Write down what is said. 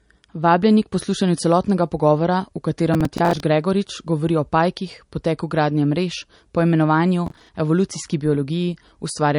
Vabljeni k poslušanju celotnega pogovora, v katerem Matjaž Gregorič govori o pajkih, poteku gradnje mrež, poimenovanju, evolucijski biologiji, ustvarjanju